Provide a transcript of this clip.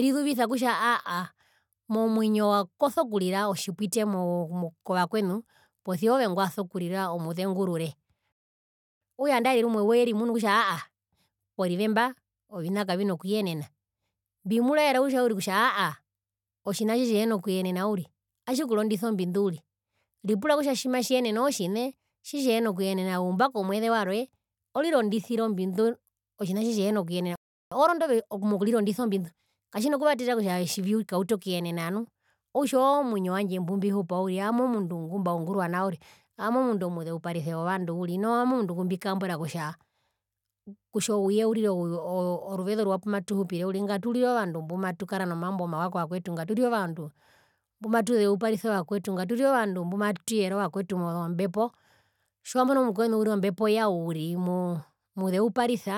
mberizuvisakutja aahaa momwinyo kozo kurira otjipwite mo mo kovakwenu posia ove ngwaso kurira omuzengurure okutja nandarire rumwe werimunu kutja aahaa porive mba ovina kavina kuyenena mbimuraera kutja aahaa otjina tjitjihena kuyenena uriri atjikurondisa ombindu uriri ripura kutja tjimatjiyenene ootjine tjitjihena kuyena umba komweze warwe orirondisire ombindu otjina tjihena kuyenena orondi ove mokurirondisa ombindu katjina kuvatera kutja vikaute okuyenena nu okutja oomwinyo wandje mbumbihupa uriri owami omundu ngumabungurwa nao uriri owami omundu omuzeuparise wovandu uriri nu owami omundu ngumbikambura kutja, kutja ouye urire oruveze oruwa pumatuhupire uriri ngaturire ovandu mbumatukara nomambo mawa kovakwetu ngaturire ovandu mbumatuzeuparisa ovakwetu ngaturire ovandu mbumatuyereovakwetu mozombepo tjiwamunu omukwenu uriri ombepo yau uriri mumuzeuparisa